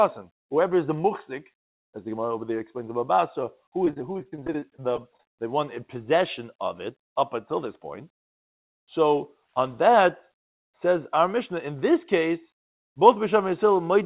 Mechaskasin. Whoever is the Muchsik, as the Gemara over there explains about so who is who is considered the the one in possession of it up until this point. So on that says our Mishnah. In this case, both Bisham and Sil Maidim